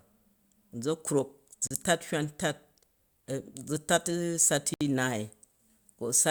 kanʒa krok ʒa tat hywan tat, ʒu tat sati naai,